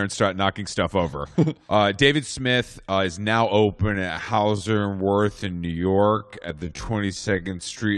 and start knocking stuff over. uh, David Smith uh, is now open at Hauser and Wirth in New York at the 22nd Street